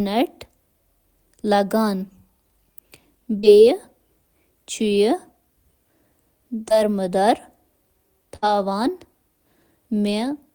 مٗختلِف آسان ، مگر یہِ ہیكہِ ترٕہ پیٹھہٕ نَمتھ مِنٹن